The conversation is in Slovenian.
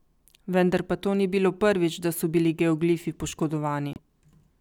Vendar pa to ni bilo prvič, da so bili geoglifi poškodovani.